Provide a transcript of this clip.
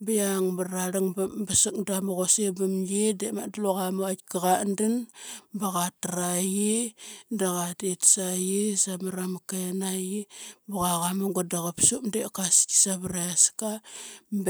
ba yiang barararlang ba sak da ma qusim bam gi, deep mangat da luqa ma vautka qatdan ba qatraqi da qatit sa qi samra ma kenaqi ba qua qa mugun da qapsuk de kaski savreska.